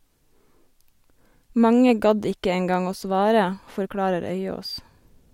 Mange gadd ikke engang å svare, forklarer Øyaas.